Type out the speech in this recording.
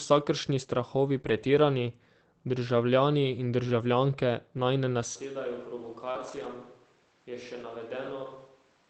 vsakršni strahovi pretirani, državljani in državljanke naj ne nasedajo provokacijam, je še navedeno